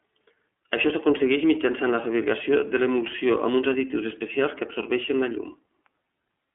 Això s'aconsegueix mitjançant la fabricació de l'emulsió amb uns additius especials que absorbeixen la llum.